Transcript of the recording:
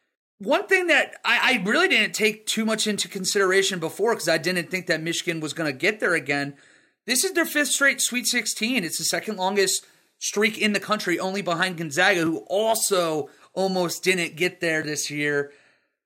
One thing that I, I really didn't take too much into consideration before because I didn't think that Michigan was going to get there again. This is their fifth straight Sweet 16. It's the second longest streak in the country, only behind Gonzaga, who also almost didn't get there this year.